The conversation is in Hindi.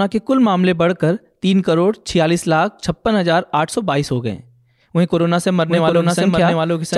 के कुल मामले बढ़कर तीन करोड़ छियालीस लाख छप्पन हजार आठ सौ बाईस हो गए हैं वहीं कोरोना से मरने वालों की संख्या